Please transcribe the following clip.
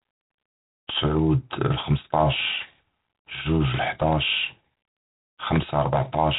תְסְעוּד חֻמְשְטַאש זְוְז חְדַאש חָמְסָה רְבְעְטַאש